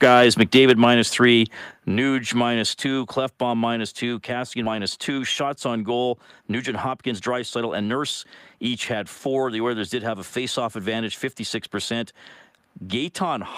guys. McDavid minus 3, Nuge minus two, Klefbom minus two, Kassian minus two. Shots on goal, Nugent Hopkins, Draisaitl, and Nurse each had four. The Oilers did have a face-off advantage, 56%. Gaetan